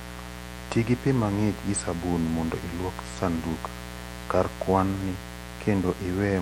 Ti gi pi mang'ich gi sabun mondo ilwokie sanduk/kar kwan-ni kendo iweye